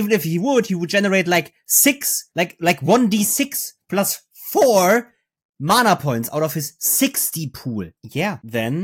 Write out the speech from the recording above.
even if he would, he would generate like six, like like one d six plus four mana points out of his 60 pool. Yeah. Then